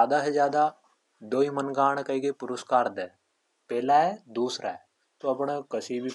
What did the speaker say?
ज्यादा से ज्यादा दो ही मनका ने पुरस्कार दे पहला है दूसरा है तो कसी भी